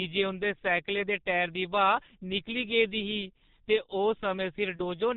जे उंʼदे साइकलै दे टायरे दी ब्हाऽ निकली गेदी ही ते ओह् समें सिर डोजो